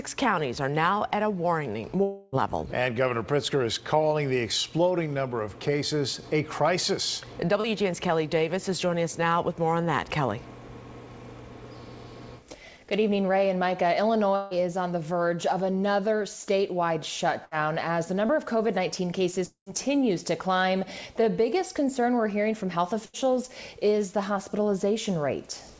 counties are now at a warning, level. And Governor Pritzker is calling the exploding number of cases a crisis. And WGN's Kelly Davis is joining us now with more on that. Kelly. Good evening, Ray and Micah. Illinois is on the verge of another statewide shutdown as the number of COVID 19 cases continues to climb. The biggest concern we're hearing from health officials is the hospitalization rate.